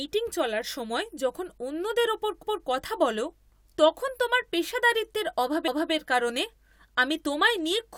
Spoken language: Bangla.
মিটিং চলার সময় যখন অন্যদের ওপর কথা বল, তখন তোমার পেশাদারিত্বের অভাবের কারণে আমি তোমায় নিয়ে